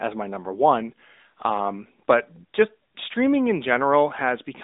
as my number one. Um, but just streaming in general has become